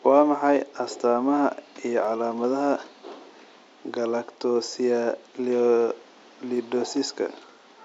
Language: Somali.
Waa maxay astamaha iyo calaamadaha Galactosialidosiska?